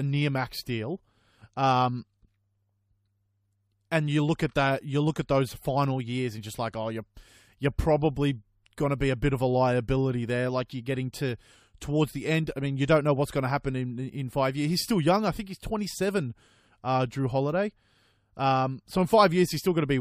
a near max deal, um, and you look at that, you look at those final years and just like, oh, you're you're probably going to be a bit of a liability there. Like you're getting to towards the end. I mean, you don't know what's going to happen in in five years. He's still young. I think he's 27. Uh, Jrue Holiday. Um, so in five years, he's still going to be